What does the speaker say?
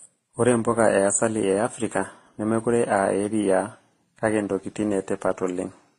Ore mpuka yaasili e Afrika nemeekure aa eriaa kake ntokitin e tipat oleng'.